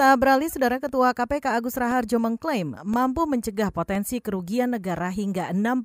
beralih, Saudara Ketua KPK Agus Raharjo mengklaim mampu mencegah potensi kerugian negara hingga